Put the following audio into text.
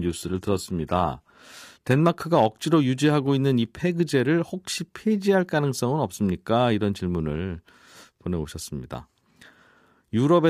뉴스를 들었습니다. 덴마크가 억지로 유지하고 있는 이 폐그제를 혹시 폐지할 가능성은 없습니까? 이런 질문을 보내오셨습니다. 유럽에서는